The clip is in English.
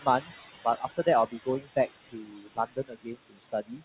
months but after that I'll be going back to London again to study